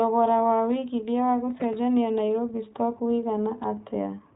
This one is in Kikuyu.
thogora wa wĩigĩthĩa wa gũcenjia Nairobi stock wĩgana atĩa